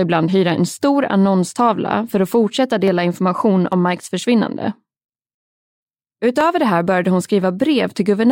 ibland hyra en stor annonstavla för att fortsätta dela information om Mikes försvinnande. Utöver det här började hon skriva brev till